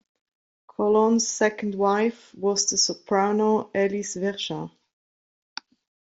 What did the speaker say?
Colonne's second wife was the soprano Elise Vergin.